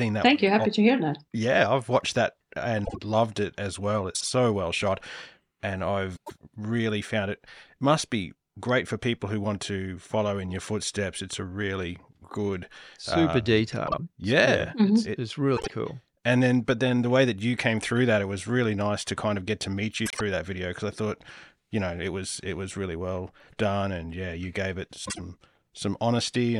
that. Thank you. Happy i oh. to hear that. Yeah, I've watched that and loved it as well. It's so well shot, and I've really found it, it must be great for people who want to follow in your footsteps. It's a really good, super uh, detailed. Yeah, mm-hmm. it's, it's, really cool and then but then the way that you came through that it was really nice to kind of get to meet you through that video because i thought you know it was it was really well done and yeah you gave it some some honesty